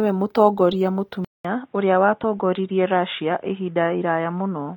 nĩwe mũtongoria mũtumia ũrĩa watongoririe Russia ihinda iraya mũno.